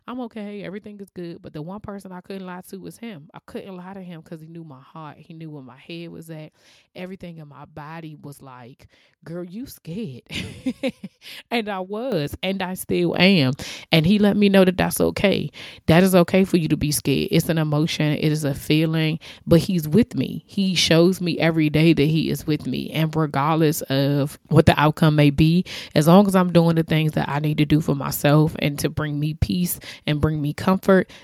I'm okay, everything is good. But the one person I couldn't lie to was him. I couldn't lie to him because he knew my heart, he knew where my head was at. Everything in my body was like, girl, you scared. and I was, and I still am. And he let me know that that's okay. That is okay for you to be scared. It's an emotion, it is a feeling, but He's with me. He shows me every day that He is with me. And regardless of what the outcome may be, as long as I'm doing the things that I need to do for myself and to bring me peace and bring me comfort,